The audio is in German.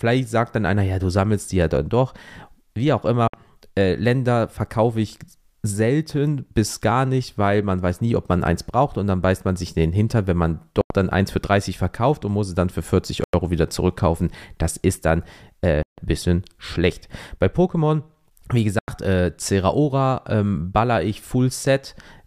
Vielleicht sagt dann einer, ja, du sammelst die ja dann doch. Wie auch immer, äh, Länder verkaufe ich selten bis gar nicht, weil man weiß nie, ob man eins braucht und dann beißt man sich in den Hinter, wenn man doch dann eins für 30 verkauft und muss es dann für 40 Euro wieder zurückkaufen. Das ist dann ein äh, bisschen schlecht. Bei Pokémon, wie gesagt, äh, Zeraora ähm, baller ich Full Set.